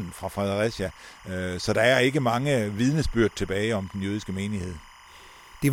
fra Fredericia, så der er ikke mange vidnesbyrd tilbage om den jødiske menighed. Det